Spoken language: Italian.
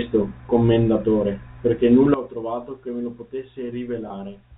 questo, commendatore, perché nulla ho trovato che me lo potesse rivelare.